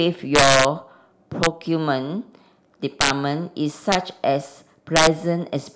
with your procurement department is such as pleasant